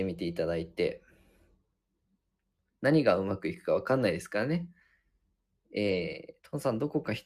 みていただいて、何がうまくいくかわかんないですからね。えー、トンさん、どこか一